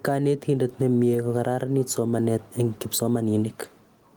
konetindet nemyee kogararanit somanet en kipsomaninik